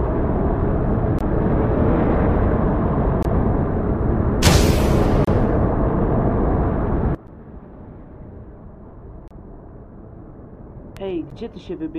Hej, gdzie ty się